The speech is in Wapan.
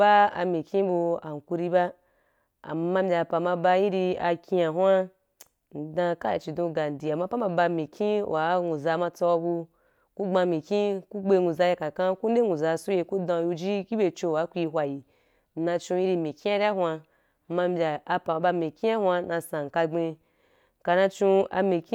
amikhi bu “hakuri ba, amma bya pa ma ba iri akhi wa hun ndan kai chidon gan’dī, amma pa ma ba mikhi wa anwuza ma tsabu, ku gbɛn mikhi ku gbe nwuza ya kanka, ku nde nwuza suo ku dɛn yoji ibe chun wa ku hwayi. Nna chon iri mikhi ari hun. Mma bya apa wa ba mikhi’u, na san ka’gbe. Nka na chona mikhi